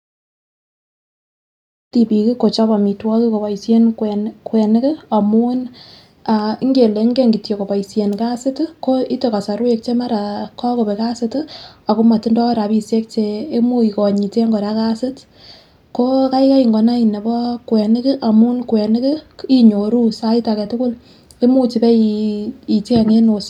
kararan konaai murenik ak tibiik iih kochob amitwogik koboishen kwenik iih amuun ingele ingen kityo koboishen kasiit iih, ko mara ite kasorweek che mara kagobeek kasiit iih ago motndo rabishek cheimuch konyiteen koraa kasiit, koo kaigai ingonai nebo kweniik iih amun kweniik iih inyoruu sait agetugul, imuuch baicheng en